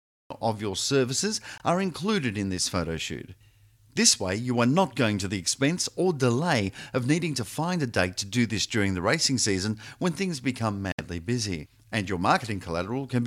promotion of your services are included in this photo shoot. This way, you are not going to the expense or delay of needing to find a date to do this during the racing season when things become madly busy, and your marketing collateral can